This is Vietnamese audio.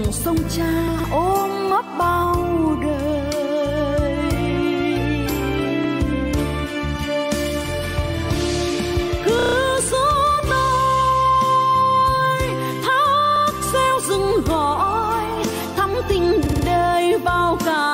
sông cha ôm ấp bao đời cứ gió tôi thác gieo rừng gọi thắm tình